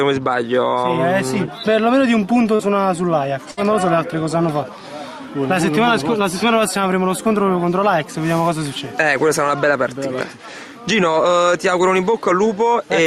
non mi sbaglio. Sì, eh, sì, perlomeno di un punto su una, sull'Ajax, secondo me le altre cose hanno fatto. La settimana, la settimana prossima avremo lo scontro contro l'Ajax, vediamo cosa succede. Eh, quella sarà una bella partita. Bella partita. Gino, eh, ti auguro un in bocca al lupo